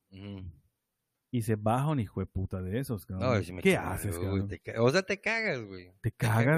Y se baja un hijo de puta de esos, cabrón. No, ¿Qué haces, cabrón? o sea, te cagas, güey. Te cagas,